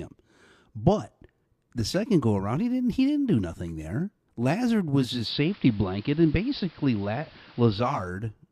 him. But the second go around, he didn't he didn't do nothing there. Lazard was his safety blanket, and basically La- Lazard,